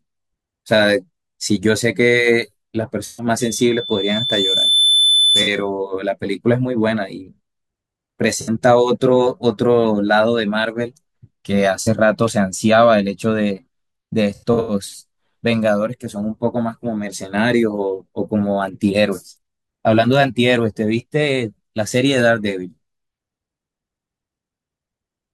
o sea, de- sí, yo sé que las personas más sensibles podrían hasta llorar, pero la película es muy buena presenta otro, otro lado de Marvel que hace rato se ansiaba el hecho de, de estos Vengadores que son un poco más como mercenarios o, o como antihéroes. Hablando de antihéroes, ¿te viste la serie de Daredevil?